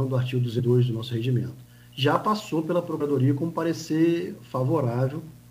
do artigo 202 do nosso regimento. Já passou pela Procuradoria com parecer favorável